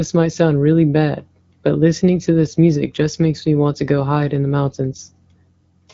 this might sound really bad, but listening to this music just makes me want to go hide in the mountains.